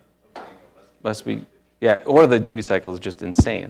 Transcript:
must be yeah, or the duty cycle is just insane.